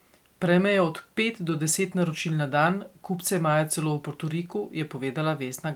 Prejmejo od pet do deset naročil na dan, kupce imajo celo v Portoriku, je povedala Vesna